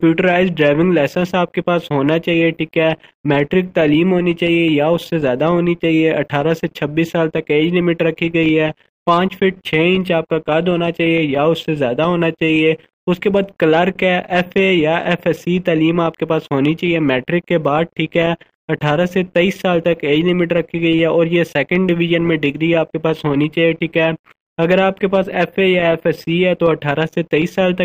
computerise driving licence आपके पास होना चाहिए ठीक है मैट्रिक तालीम होनी चाहिए या उससे ज़्यादा होनी चाहिए अठारह से छब्बीस साल तक एज लिमिट रखी गई है पाँच फिट छः इंच आपका कद होना चाहिए या उससे ज़्यादा होना चाहिए उसके बाद क्लर्क है एफ ए या एफ एस सी तलीम आपके पास होनी चाहिए मैट्रिक के बाद ठीक है अठारह से तेईस साल तक एज लिमिट रखी गई है और ये सेकंड डिवीजन में डिग्री आपके पास होनी चाहिए ठीक है अगर आपके पास एफ ए या एफ एस सी है तो 18 से 23 साल तक